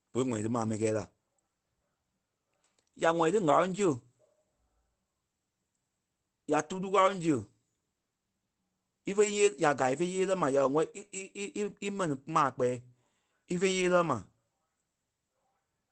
bere ŋɔni ti maa mɛni kɛɛ la. ŋa wɛlii ti ŋ̀áloŋ siɣe ya tutuu ŋ̀áloŋ siɣe ífe yée ya gaa ífe íyee lɛ́ lɛɣɛ ma ya kɛ̀ wɛli e- e- e- e- e- mɛni maa kpɛɛ ífe íyee lɛɣɛ ma.